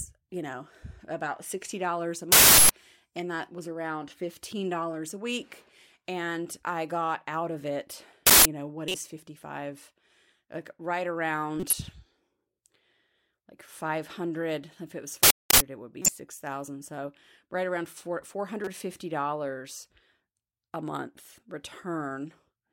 you know, about $60 a month. And that was around $15 a week. And I got out of it, you know, what is 55? Like right around like 500 if it was 500 it would be 6000 so right around four, $450 a month return